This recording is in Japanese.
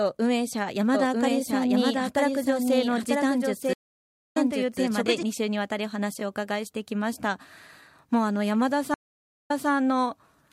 ド運営者山田あかりさんに働く女性の時短術編というテーマで2週にわたりお話をお伺いしてきましたもうあの山田さんの